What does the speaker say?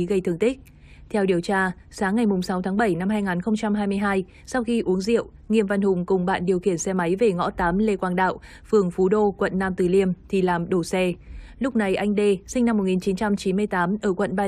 gây thương tích. Theo điều tra, sáng ngày 6 tháng 7 năm 2022, sau khi uống rượu, Nghiêm Văn Hùng cùng bạn điều khiển xe máy về ngõ 8 Lê Quang Đạo, phường Phú Đô, quận Nam Từ Liêm thì làm đổ xe. Lúc này anh D, sinh năm 1998 ở quận Ba